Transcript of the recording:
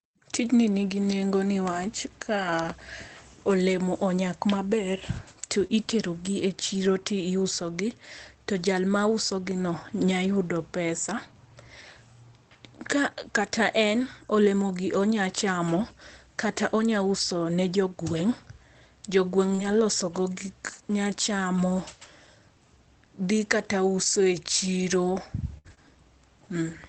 Tijni nigi nengo niwach a olemo onyak maber to tero gi e chiro tio uso gi to jal mausogi no nyalo yudo pesa. Kata en olemo gi onyalo chamo kata onyalo uso ne jogweng, jogweng nyalo uso go gik, nya chamo, dhi kata usogi e chiro